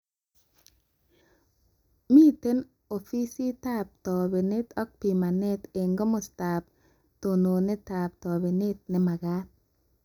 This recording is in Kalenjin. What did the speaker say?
Miten ofisiatab tobenet ak pimanet eng komostaab tununetab tobenet nemagat